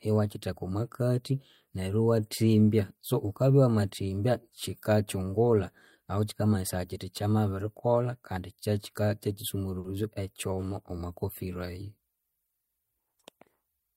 iwakyitheka omwakathi neryu iwathimbya. So wukabya wamathimbya kyikakyungulha ahu kyikamanyisaya kyithi kyamabirikolha kandi kyakyika kyekyisumuruzyo ekyomo kofiru eyu